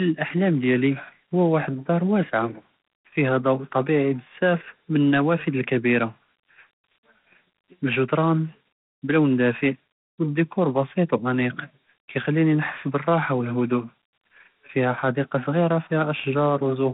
אלאחלם דיאלי הוא וחד א־דאר ואסעה، פיהא א־לדוא טביעי בזאף מן נאפד' אלכבירה، אלג'דראן בלונ דאפע ואלדיקור בסיט ואניק، כיכליני נחס ב־לראחה ואלהדוא، פיהא חדיקא סג'ירה، פיהא א־שג'אר אוא